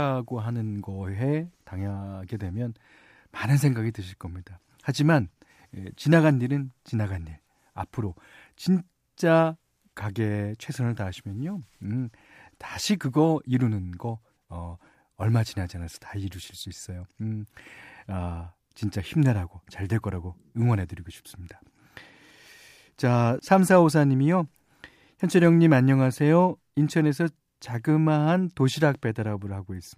하는 거에 당하게 되면 많은 생각이 드실 겁니다. 하지만 예, 지나간 일은 지나간 일. 앞으로 진짜 가게에 최선을 다하시면요. 음, 다시 그거 이루는 거, 어, 얼마 지나지 않아서 다 이루실 수 있어요. 음, 아, 진짜 힘내라고 잘 될 거라고 응원해드리고 싶습니다. 자, 3454님이요. 현철형님 안녕하세요. 인천에서 자그마한 도시락 배달업을 하고